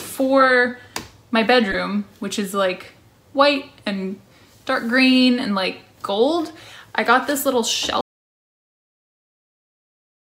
for my bedroom, which is like white and dark green and like gold, I got this little shelf